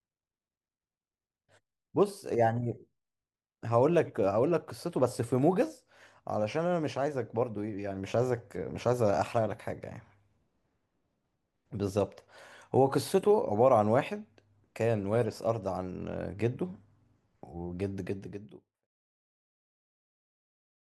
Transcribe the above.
بص يعني هقول لك هقول لك قصته بس في موجز علشان انا مش عايزك برضو ايه يعني مش عايزك مش عايز احرق لك حاجه يعني بالظبط هو قصته عباره عن واحد كان وارث ارض عن جده وجد جد جده فاهم يعني عيلة بقى لها 150